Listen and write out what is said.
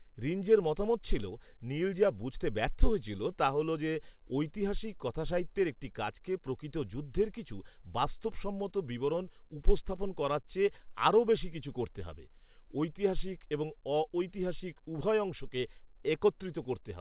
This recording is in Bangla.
রিঞ্জের মতামত ছিল, "নিল যা বুঝতে ব্যর্থ হয়েছিল, তা হল যে, ঐতিহাসিক কথাসাহিত্যের একটি কাজকে প্রকৃত যুদ্ধের কিছু বাস্তবসম্মত বিবরণ উপস্থাপন করার চেয়ে আরও বেশি কিছু করতে হবে। ঐতিহাসিক এবং অঐতিহাসিক উভয় অংশকে একত্রিত করতে